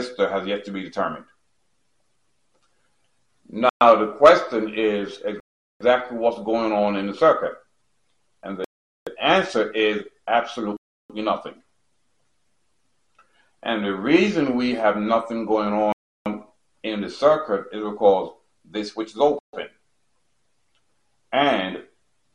has yet to be determined. Now, the question is exactly what's going on in the circuit. And the answer is absolutely nothing. And the reason we have nothing going on in the circuit is because this switch is open. And